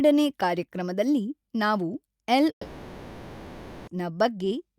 ಎರಡನೇ ಕಾರ್ಯಕ್ರಮದಲ್ಲಿ ನಾವು ನ ಬಗ್ಗೆ